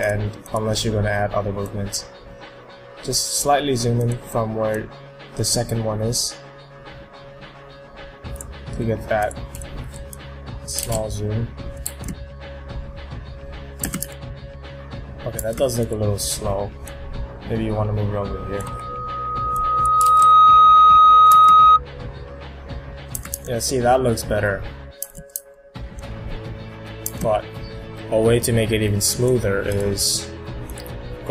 end unless you're going to add other movements. Just slightly zoom in from where the second one is to get that small zoom. Okay, that does look a little slow. Maybe you want to move it over here. Yeah, see, that looks better. But a way to make it even smoother is